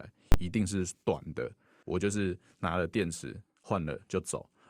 来一定是短的。我就是拿了电池换了就走，